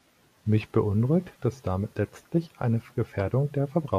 Mich beunruhigt, dass damit letztlich eine Gefährdung der Verbraucher